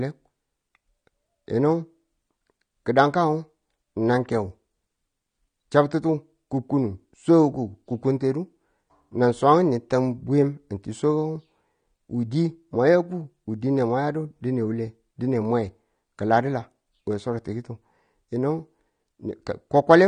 yinu gi̱dan kan nan keng chabtutu ku kunu swagugu ki̱ kutedu nan swang ni tan bwiyan ng ti swagugu wu di mwa ya ku wu di ne mwa yadu dine wule dine mwe ki̱ ladi̱la.